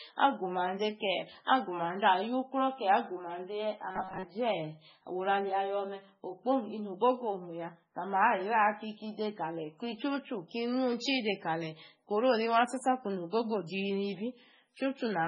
agumande ke agumande ayukrow ke agumande ajoru aliayome ya. Okpo ong be nogogo omuya, onu ba ma hi ra̱ aki ki dekaleyi ki chu chu ki dekaleyi ki ngwong chi kaleyi korori wa ku nogogo de nibi. Chu- chu na